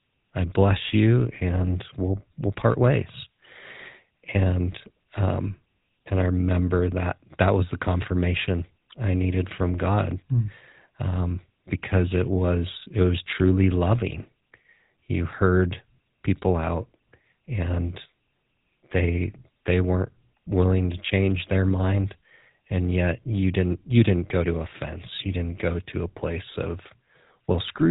I bless you and we'll we'll part ways. And um and I remember that that was the confirmation I needed from God. Mm. Um, because it was it was truly loving. You heard people out and they they weren't willing to change their mind and yet you didn't you didn't go to a fence you didn't go to a place of well screw